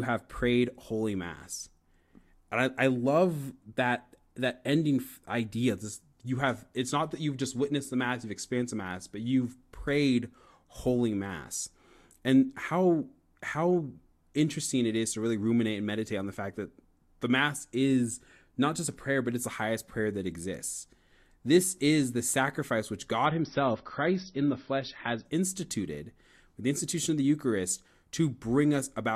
have prayed Holy Mass. And I, I love that that ending idea, this you have it's not that you've just witnessed the mass you've experienced the mass but you've prayed holy mass and how how interesting it is to really ruminate and meditate on the fact that the mass is not just a prayer but it's the highest prayer that exists this is the sacrifice which god himself christ in the flesh has instituted with the institution of the eucharist to bring us about